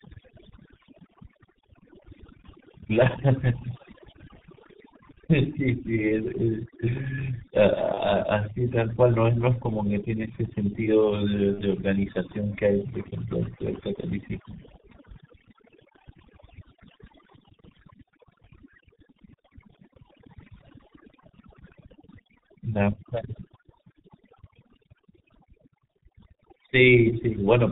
Claro. Sí, sí, es- es- a- a- así tal cual, no es, no es como que tiene ese sentido de, de organización que hay, por ejemplo, dentro del catolicismo. Sí, sí, bueno,